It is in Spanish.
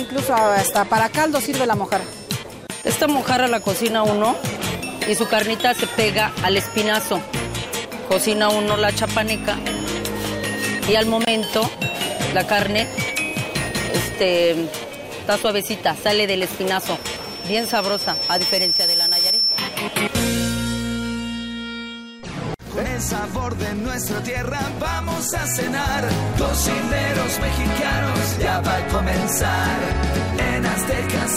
incluso hasta para caldo sirve la mojarra. Esta mojarra la cocina uno y su carnita se pega al espinazo. Cocina uno la chapaneca y al momento, la carne este, está suavecita, sale del espinazo, bien sabrosa, a diferencia de la Nayarit. Con el sabor de nuestra tierra vamos a cenar. Cocineros mexicanos ya va a comenzar. En Azteca